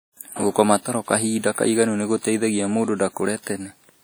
Gũkoma toro kahinda kaĩganu nĩ gũteithagia mũndũ ndakũre tene.